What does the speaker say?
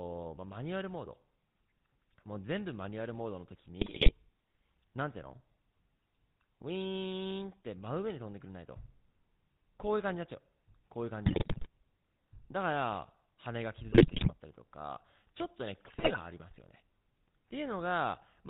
のー、まあ、マニュアルモードもう全部マニュアルモードの時になんていうのウィーンって真上に飛んでくれないと。こういう感じになっちゃう。こういう感じに。だから、羽が傷ついてしまったりとか、ちょっとね、癖がありますよね。っていうのが、ま